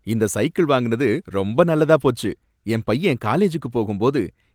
இந்த சைக்கிள் வாங்குனது ரொம்ப நல்லதாப் போச்சு, என் பையன் காலேஜூக்கு போகும்போது